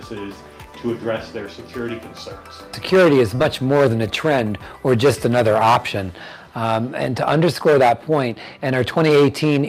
businesses to address their security concerns. Security is much more than a trend or just another option. Um, and to underscore that point, in our 2018